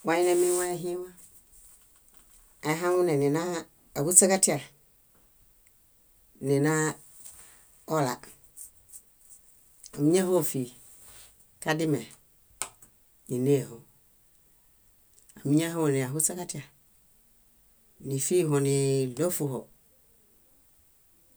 wainamiwaehĩwa, aihaŋuneninaa áhuśaġatia ninaaola ámiñahofi kadime, níneho. Ámiñahone áhuśaġatia, nífihiniɭafuho,